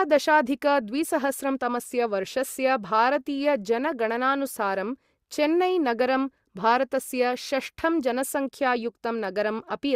एकादशाधिक द्विसहस्रं तमस्य वर्षस्य भारतीयजनगणनानुसारं चेन्नई नगरं भारतस्य षष्ठं जनसंख्यायुक्तं नगरम् अपि